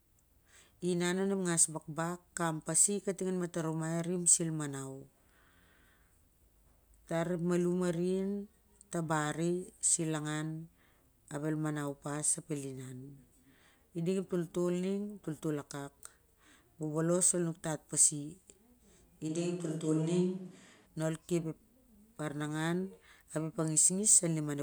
inan onep ngas bakbak kam pasi kating an mata rumai a rua sel manau tar ep malum arin tabar i sur e an gan ap el manau pas ap el inan. I ding ep to tol ning ep toltol akak bohols ol nuktat pasi i ding ep toltol ning na ol kep ep arnangan ap ep angisngis am liman